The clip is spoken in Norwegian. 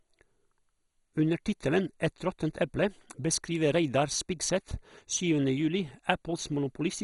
Under tittelen «Et råttent eple» beskriver Reidar Spigseth 7. juli Apples monopolistiske